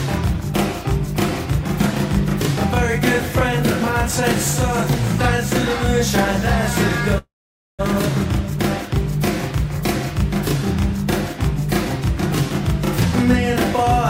sunshine bicycle Me and boy